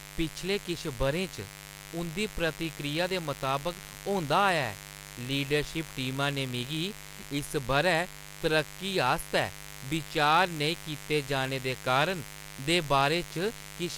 पिछले किश बʼरें च उंʼदी प्रतिक्रिया दे मताबक होंदा आया ऐ, लीडरशिप टीमा ने मिगी इस बʼरै तरक्की आस्तै विचार नेईं कीते जाने दे कारण दे बारे च किश